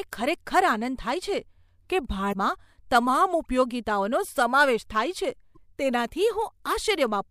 ખરેખર આનંદ થાય છે કે ભાડાની કિંમતમાં તમામ ઉપયોગિતાઓનો સમાવેશ થાય છે. તેનાથી હું આશ્ચર્યમાં